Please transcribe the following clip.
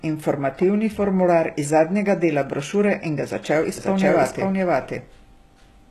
informativni formular iz zadnjega dela brošure in ga začel izpolnjevati.